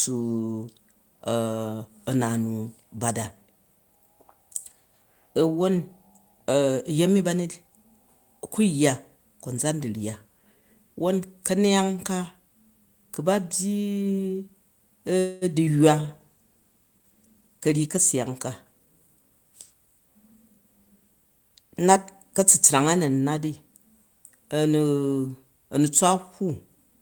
a̱na nu ɓat a. Wwon a̱yemi ba nu ku̱ yya konzom dwoyya ka̱neyang ka ku ba byi duyywa ka̱ryi ka̱seyang ko, nat ka̱tsutsrane a̱ nat in ka̱ryi ka̱seyang ka, ku